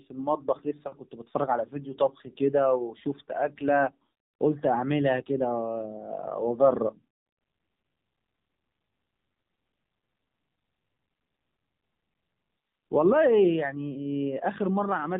المطبخ لسه كنت بتفرج على فيديو طبخ كده وشفت اكله قلت اعملها كده و- واجرب والله يعني اخر مره عملت